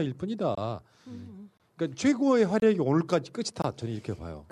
뿐이다. 음. 그러니까 최고의 활약이 오늘까지 끝이다. 저는 이렇게 봐요.